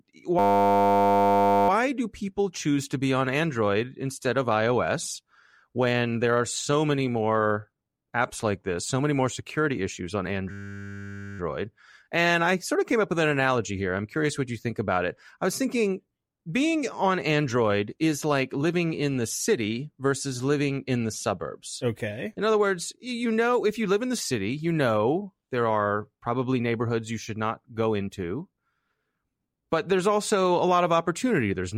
why do people choose to be on Android instead of iOS? when there are so many more apps like this, so many more security issues on Android. And I sort of came up with an analogy here. I'm curious what you think about it. I was thinking being on Android is like living in the city versus living in the suburbs. Okay. In other words, you know, if you live in the city, you know there are probably neighborhoods you should not go into but there's also a lot of opportunity. There's